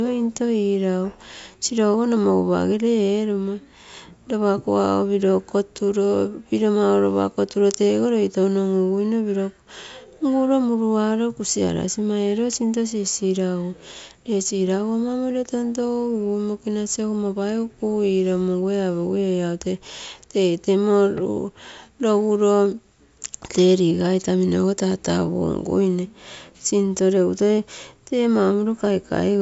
into iirau. Siraguogo nomogupagere terumo lopa kuago kotulo piro mau, piro kotulo tee goo loi touno ngukuino piro nguro muluaro kusiarasi mai oiro sinto sisirauguo, lee sirauguama moliro tontogogigui mokinasiogo ama paigu kuiiromungui apogigui ei au tee tei temmo loguro tee lisa itaminogo tata punguine sinto legu tee toi mau moliro kaikaigoi